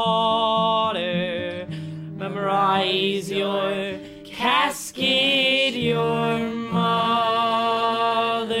Memorize your casket, your mother